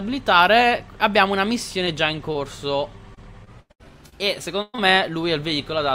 disabilitare. Abbiamo una missione già in corso. E secondo me lui è il veicolo adatto